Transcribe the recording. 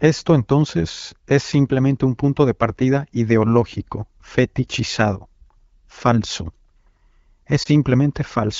Esto entonces es simplemente un punto de partida ideológico, fetichizado, falso. Es simplemente falso